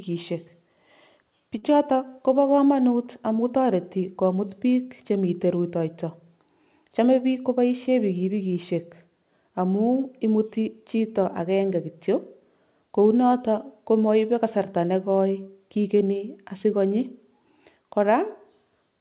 pikipikishek bichoto kobo komonut amun toreti komut bik chemiten rutoito chome bik koboisien pikipikishek amun imuti chito agenge kitio kounoto komokonye kasarta negoi kigeni sikonyi, koraa